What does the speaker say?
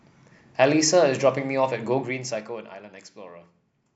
Allyssa is dropping me off at Gogreen Cycle and Island Explorer